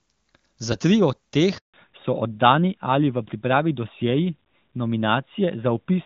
Za tri od teh so oddani ali v pripravi dosjeji nominacije za vpis